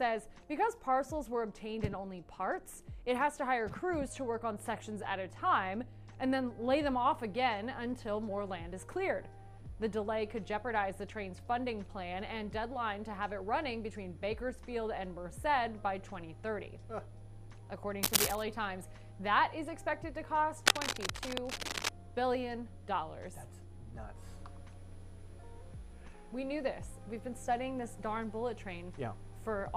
says because parcels were obtained in only parts, it has to hire crews to work on sections at a time and then lay them off again until more land is cleared. The delay could jeopardize the train's funding plan and deadline to have it running between Bakersfield and Merced by 2030. Huh. According to the LA Times, that is expected to cost $22 billion. That's nuts. We knew this. We've been studying this darn bullet train yeah. for